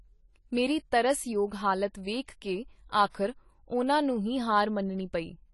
ਮੇਰੀ ਤਰਸ-ਯੋਗ ਹਾਲਤ ਵੇਖ ਕੇ ਆਖਰ ਉਹਨਾਂ ਨੂੰ ਹੀ ਹਾਰ ਮੰਨਣੀ ਪਈ.